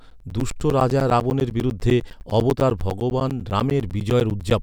দুষ্ট রাজা রাবণের বিরুদ্ধে অবতার ভগবান রামের বিজয়ের উদযাপন।